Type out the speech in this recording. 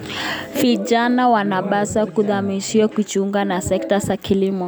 Vijana wanapaswa kuhamasishwa kujiunga na sekta ya kilimo.